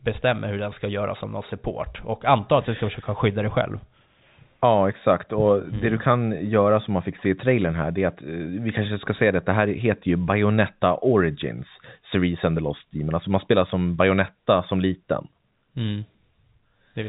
bestämmer hur den ska göra som någon support. Och antar att du ska försöka skydda dig själv. Ja, exakt. Och mm. det du kan göra som man fick se i trailern här, det är att eh, vi kanske ska säga det, det här heter ju Bayonetta Origins, Series and the Lost Demon. Alltså man spelar som Bayonetta som liten. Mm. Det